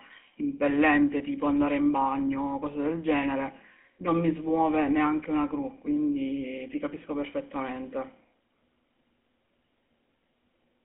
impellente, tipo andare in bagno, cose del genere. Non mi smuove neanche una gru, quindi ti capisco perfettamente.